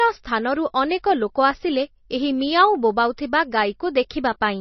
ସ୍ଥାନରୁ ଅନେକ ଲୋକ ଆସିଲେ ଏହି 'ମିଆଁଉ' ବୋବାଉ ଥିବା ଗାଈକୁ ଦେଖିବା ପାଇଁ